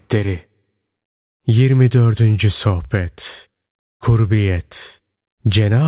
Hazretleri 24. Sohbet Kurbiyet Cenabı